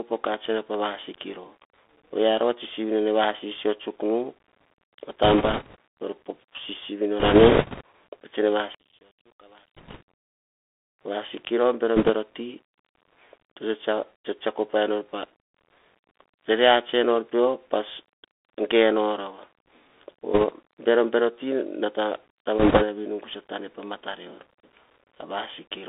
ena